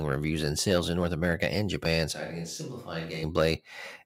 reviews and sales in North America and Japan, citing its simplified gameplay